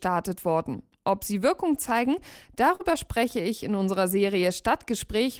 gestartet worden. Ob sie Wirkung zeigen, darüber spreche ich in unserer Serie Stadtgespräch